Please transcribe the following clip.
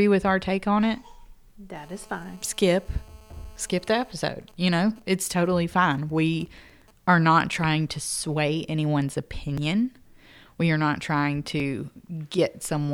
with our take on it, that is fine. Skip, skip the episode. You know, it's totally fine. We are not trying to sway anyone's opinion. We are not trying to get someone